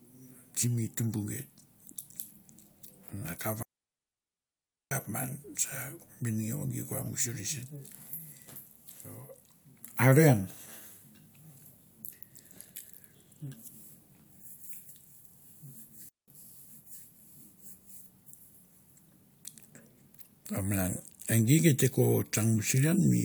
simi tumbu geit. Ma kap va akap man sa benengeu gi vamusuri sen. So are an, a malan e gi gi te ko tsang usuri an mi